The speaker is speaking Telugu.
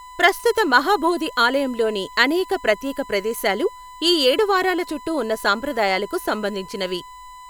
ప్రస్తుత మహాబోధి ఆలయంలోని అనేక ప్రత్యేక ప్రదేశాలు ఈ ఏడు వారాల చుట్టూ ఉన్న సంప్రదాయాలకు సంబంధించినవి.